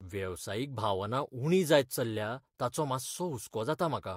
वेवसायीक भावना उणी जायत चल्ल्या ताचो मातसो हुसको जाता म्हाका.